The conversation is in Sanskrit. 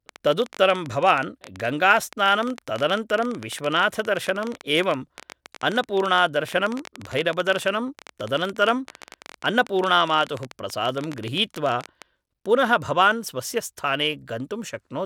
तदुत्तरं भवान् गङ्गास्नानं तदनन्तरं विश्वनाथदर्शनम् एवम् अन्नपूर्णादर्शनं भैरवदर्शनं तदनन्तरम् अन्नपूर्णामातुः प्रसादं गृहीत्वा पुनः भवान् स्वस्य स्थाने गन्तुं शक्नोति